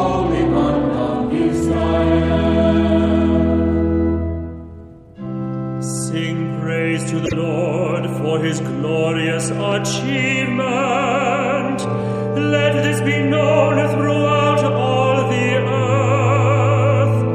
Sing praise to Lord for his glorious achievement. Let this be known throughout all the earth.